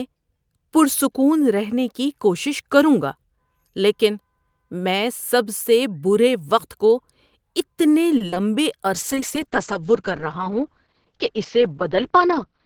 پرسکون رہنے کی کوشش کروں گا لیکن میں سب سے برے وقت کو اتنے لمبے عرصے سے تصور کر رہا ہوں کہ اسے بدل پانا